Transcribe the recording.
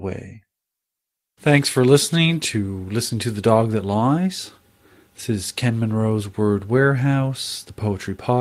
away. Thanks for listening to Listen to the Dog That Lies. This is Ken Munro's Word Warehouse, the Poetry